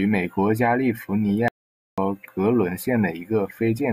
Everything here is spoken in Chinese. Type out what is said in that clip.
美国加利福尼亚州格伦县的一个非建